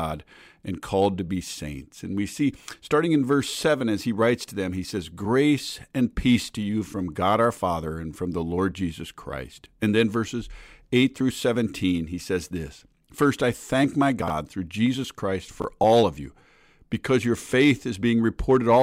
God and called to be saints. And we see, starting in verse 7, as he writes to them, he says, Grace and peace to you from God our Father and from the Lord Jesus Christ. And then verses 8 through 17, he says this. First, I thank my God through Jesus Christ for all of you, because your faith is being reported all